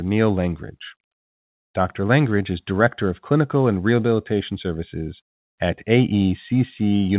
Neil Langridge. Dr. Langridge is Director of Clinical and Rehabilitation Services at AECC